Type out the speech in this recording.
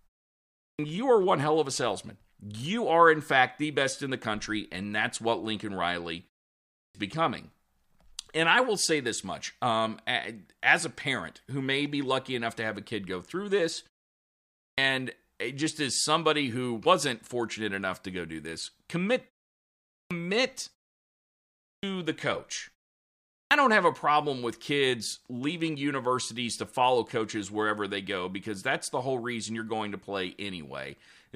then you are one hell of a salesman. You are, in fact, the best in the country, and that's what Lincoln Riley becoming and I will say this much um, as a parent who may be lucky enough to have a kid go through this, and just as somebody who wasn't fortunate enough to go do this, commit commit to the coach. I don't have a problem with kids leaving universities to follow coaches wherever they go because that's the whole reason you're going to play anyway,